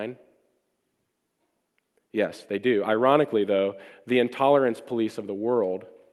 Yes, they do. Ironically, though, the intolerance police of the world